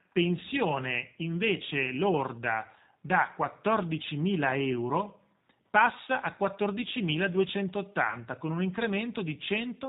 pensione invece lorda da 14.000 euro passa a 14.280 con un incremento di